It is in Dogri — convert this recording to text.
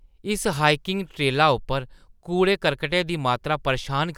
इस हाइकिंग ट्रेला उप्पर कूड़े-करकटै दी मात्तरा परेशान